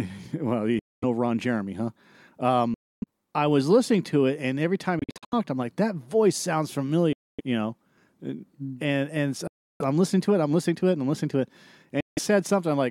well, he's no Ron Jeremy, huh? Um, I was listening to it, and every time he talked, I'm like, that voice sounds familiar, you know. Mm-hmm. And and, so, so I'm listening to it, I'm listening to it, and I'm listening to it, and said something. I'm like,